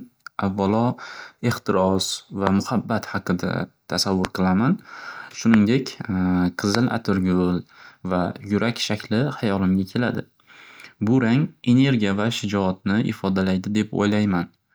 avvalo ehtiros va muhabbat haqida tasavvur qilaman. Shuningdek qizil atirgul va yurak shakli hayolimga keladi. Bu rang energiya va shijoatni ifodalaydi deb o'ylayman.